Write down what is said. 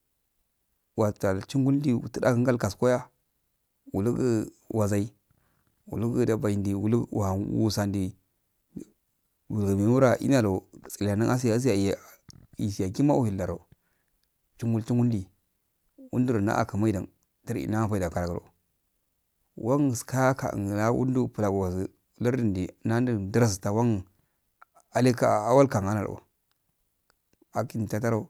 watal changal watal chungal di atudan gural kawas kwaya ulugu wazai wugu dabaidi alugu uhan usandi wuu are analwa alugu whan usarandi man ura enalwa kutsaliyagi asi asi ayi isiyagima whiyaldo chumul chumal di uudro na'an kumaidan tri inma afaidan karan wanska kauna undu flagosu lardia nde naudi darasu tawan alaika awaldu kangu o akin tataro